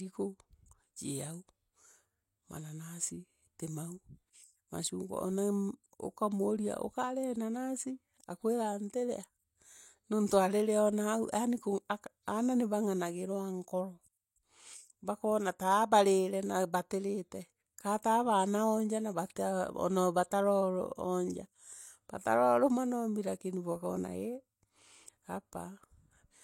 ndigu, cii au, mananasi timau masungwa, ona ukamuuria okarea inanasi akwira ntiria, nontu aririona au yani aana nibanganagirwa nkoro bakoona ta barire na batirite ka baa baanaonja na batarooja batoouma nambi lakini bukona ii hapa